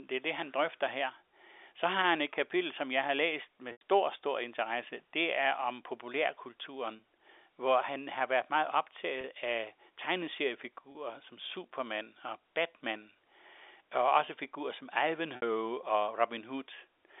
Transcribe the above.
det er det, han drøfter her. Så har han et kapitel, som jeg har læst med stor, stor interesse. Det er om populærkulturen, hvor han har været meget optaget af tegneseriefigurer som Superman og Batman, og også figurer som Ivanhoe og Robin Hood.